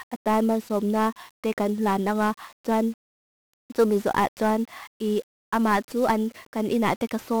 atan ma somna tekan lana anga, chan tumizo atoan, i ama tuan kan inatekasom